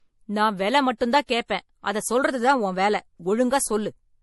நான் வெல மட்டும் தான் கேட்பேன். அத சொல்றது தான் உன் வேல? ஒழுங்கா சொல்லு ?